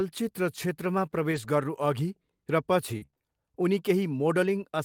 चलचित्र क्षेत्रमा प्रवेश गर्नुअघि र पछि उनी केही मोडलिङ